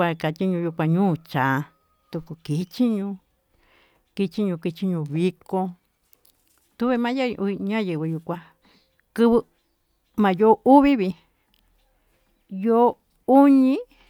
kua kachiño yukaño yukañuchá yuku kichí ñuu kichiño chikiño vikó tuve maña'a maña ñuu ñaviko yuu kuá tuvo mayuu uvi vii, yo'ó uñi